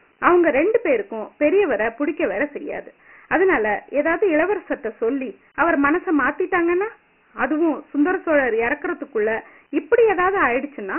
அவங்க ரெண்டு பேருக்கும் பெரியவரை பிடிக்க வேற செய்யாது அதனால் ஏதாவது இளவரசர்கிட்ட சொல்லி அவர் மனசை மாற்றிட்டாங்கன்னா அதுவும் சுந்தர சோழர் இறக்குறதுக்குள்ளே இப்படி ஏதாவது ஆயிடுச்சுன்னா